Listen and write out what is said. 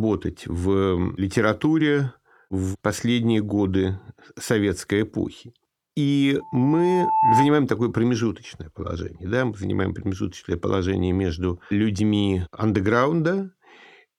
работать в литературе в последние годы советской эпохи. И мы занимаем такое промежуточное положение. Да? Мы занимаем промежуточное положение между людьми андеграунда